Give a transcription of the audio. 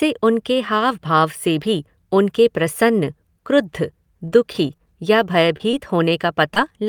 उनके हाव भाव से भी उनके प्रसन्न, क्रुद्ध, दुःखी या भयभीत होने का पता